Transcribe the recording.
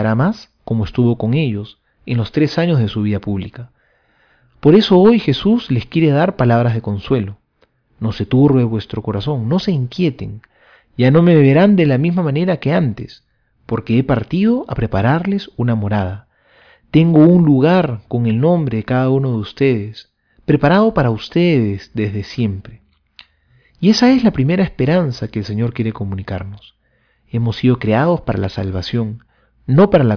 más como estuvo con ellos en los tres años de su vida pública. Por eso hoy Jesús les quiere dar palabras de consuelo. No se turbe vuestro corazón, no se inquieten, ya no me verán de la misma manera que antes, porque he partido a prepararles una morada. Tengo un lugar con el nombre de cada uno de ustedes, preparado para ustedes desde siempre. Y esa es la primera esperanza que el Señor quiere comunicarnos. Hemos sido creados para la salvación, no para la